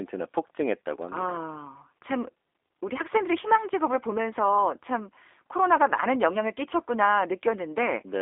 폭증했다고 합니다. 아, 참 우리 학생들의 희망 직업을 보면서 참 코로나가 많은 영향을 끼쳤구나 느꼈는데